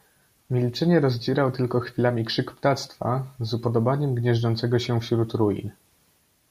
"Milczenie rozdzierał tylko chwilami krzyk ptactwa, z upodobaniem gnieżdżącego się wśród ruin."